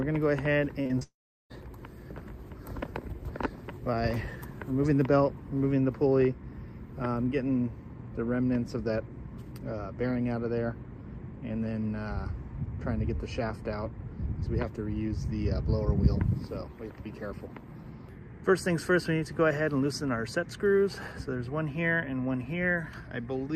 gonna go ahead and by removing the belt, removing the pulley, um, getting the remnants of that uh, bearing out of there, and then uh, trying to get the shaft out because we have to reuse the uh, blower wheel, so we have to be careful. First things first, we need to go ahead and loosen our set screws. So there's one here and one here. I believe